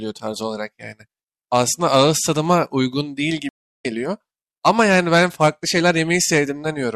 tarz olarak yani. Aslında ağız tadıma uygun değil gibi geliyor. Ama yani ben farklı şeyler yemeyi sevdiğimden yiyorum